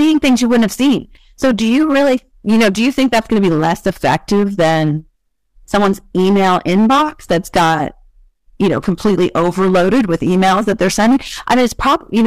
seeing things you wouldn't have seen. So do you really, you know, do you think that's going to be less effective than someone's email inbox that's got you know completely overloaded with emails that they're sending i mean it's probably you know